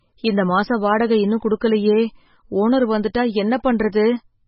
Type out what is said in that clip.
இந்த மாசம் வாடகை இன்னும் கொடுக்கலையே ஓனர் வந்துட்டா என்ன பண்றது?